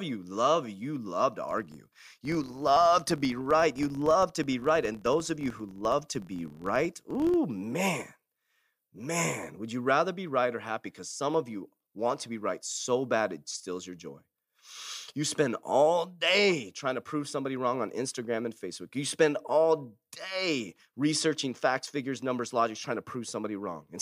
you, love you, love to argue. You love to be right. You love to be right. And those of you who love to be right, ooh, man, man, would you rather be right or happy? Because some of you want to be right so bad it steals your joy. You spend all day trying to prove somebody wrong on Instagram and Facebook. You spend all day researching facts, figures, numbers, logic, trying to prove somebody wrong